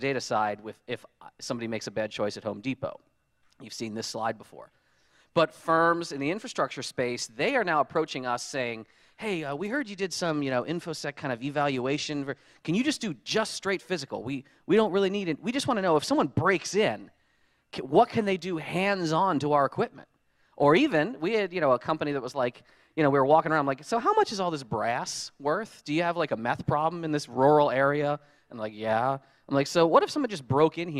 data side with, if uh, somebody makes a bad choice at Home Depot. You've seen this slide before. But firms in the infrastructure space, they are now approaching us saying, hey, uh, we heard you did some, you know, InfoSec kind of evaluation. Can you just do just straight physical? We, we don't really need it. We just want to know if someone breaks in, what can they do hands-on to our equipment? Or even, we had, you know, a company that was like, you know, we were walking around, I'm like, so how much is all this brass worth? Do you have like a meth problem in this rural area? And like, yeah. I'm like, so what if someone just broke in